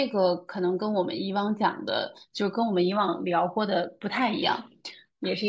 个可能跟我们以往讲的，就跟我们以往聊过的不太一样，也是一